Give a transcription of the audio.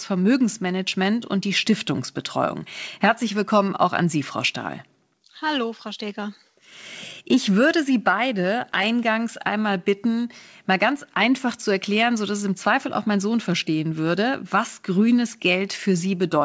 Vermögensmanagement und die Stiftungsbetreuung. Herzlich willkommen auch an Sie, Frau Stahl. Hallo, Frau Steger. Ich würde Sie beide eingangs einmal bitten, mal ganz einfach zu erklären, so dass es im Zweifel auch mein Sohn verstehen würde, was grünes Geld für Sie bedeutet.